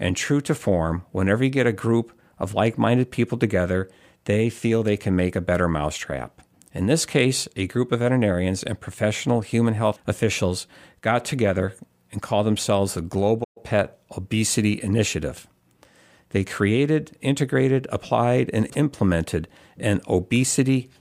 And true to form, whenever you get a group of like minded people together, they feel they can make a better mousetrap. In this case, a group of veterinarians and professional human health officials got together and called themselves the Global Pet Obesity Initiative. They created, integrated, applied, and implemented an obesity